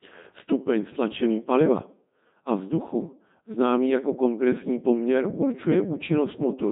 Stupeň stlačený paliva a vzduchu známý jako kompresní poměr, určuje účinnost motoru.